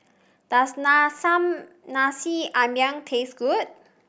does Nasi Ambeng taste good